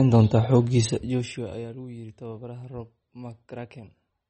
doontaa xooggiisa," Joshua ayaa lagu yiri tababaraha Rob McCracken.